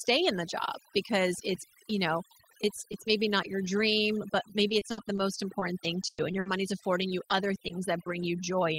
stay in the job because it's, you know, it's it's maybe not your dream, but maybe it's not the most important thing to you and your money's affording you other things that bring you joy